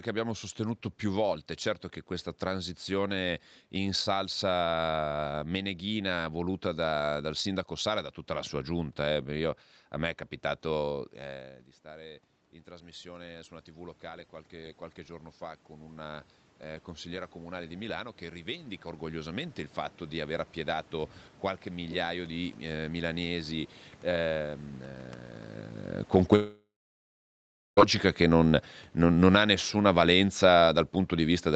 che abbiamo sostenuto più volte, certo che questa transizione in salsa meneghina voluta da, dal sindaco Sara e da tutta la sua giunta, eh, io, a me è capitato eh, di stare in trasmissione su una tv locale qualche, qualche giorno fa con una eh, consigliera comunale di Milano, che rivendica orgogliosamente il fatto di aver appiedato qualche migliaio di eh, milanesi ehm, eh, con questa ideologica che non, non, non ha nessuna valenza dal punto di vista della